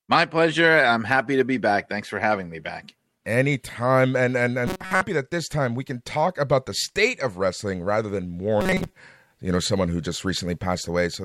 My pleasure. I'm happy to be back. Thanks for having me back anytime and and I'm happy that this time we can talk about the state of wrestling rather than mourning you know, someone who just recently passed away. So